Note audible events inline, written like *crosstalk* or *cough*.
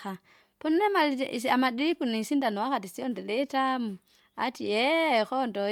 haa! ponemalile isya amadilipu nisinda nuwakati syondilitamu *noise* atie eehe! koo